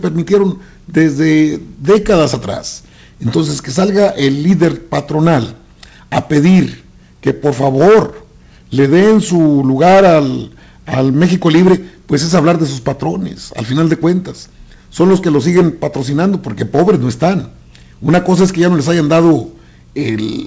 permitieron desde décadas atrás. Entonces, que salga el líder patronal a pedir que por favor le den su lugar al, al México Libre, pues es hablar de sus patrones, al final de cuentas. Son los que lo siguen patrocinando porque pobres no están. Una cosa es que ya no les hayan dado